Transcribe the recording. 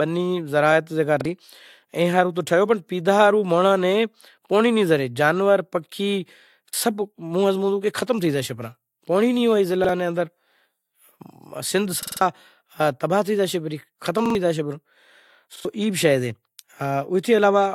تھیا دنیا میں بوکھ ودھی بیروزگاری ودھی تو بیہر کرونا نی بیماری جیوی